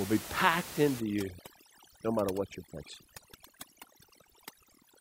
will be packed into you no matter what you're facing.